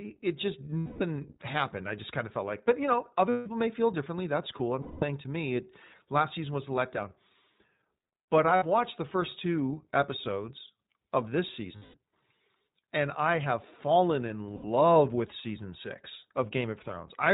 it just nothing happened. I just kind of felt like, but you know, other people may feel differently. That's cool. I'm saying to me, it last season was a letdown. But I've watched the first two episodes of this season and I have fallen in love with season six of Game of Thrones. I